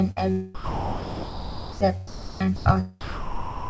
on every except Antarctica.